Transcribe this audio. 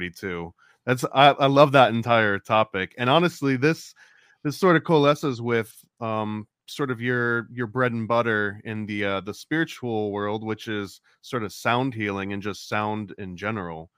432. That's I, I love that entire topic. And honestly, this this sort of coalesces with um, sort of your your bread and butter in the uh, the spiritual world, which is sort of sound healing and just sound in general.